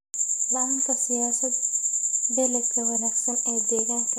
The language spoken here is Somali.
La'aanta siyaasad-beeleedka wanaagsan ee deegaanka.